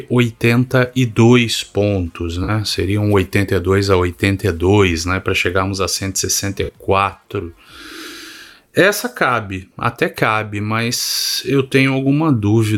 82 pontos, né? Seriam 82 a 82, né? Para chegarmos a 164. Essa cabe, até cabe, mas eu tenho alguma dúvida.